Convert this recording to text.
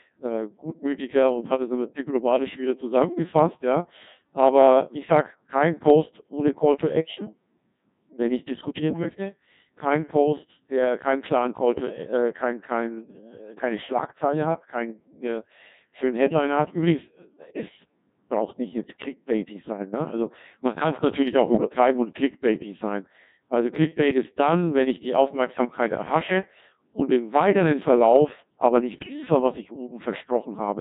äh, gutmütiger und hat es immer diplomatisch wieder zusammengefasst, ja. Aber ich sag kein Post ohne Call to Action, wenn ich diskutieren möchte. Kein Post, der keinen klaren Call to, äh, kein, kein, äh, keine Schlagzeile hat, keinen äh, schönen Headliner hat. Übrigens, es braucht nicht jetzt Clickbaity sein. Ne? Also man kann es natürlich auch übertreiben und Clickbaity sein. Also Clickbait ist dann, wenn ich die Aufmerksamkeit erhasche und im weiteren Verlauf aber nicht liefer, was ich oben versprochen habe.